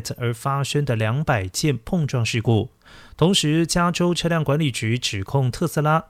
而发生的两百件碰撞事故。同时，加州车辆管理局指控特斯拉